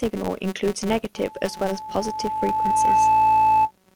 signal includes negative as well as positive frequencies.